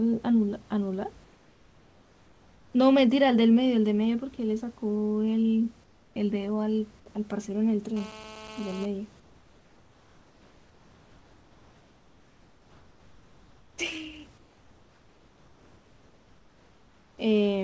el anula, anular. No, mentira, el del medio, el del medio, porque él le sacó el, el dedo al, al parcero en el tren, el del medio.